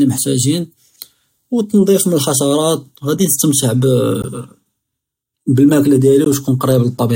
לי מחתאג׳ין, ואלתנד׳יף מאלחשראת, ראדי נסתמתע בלמאכלא דיאלי ותכון קריב לטאביעא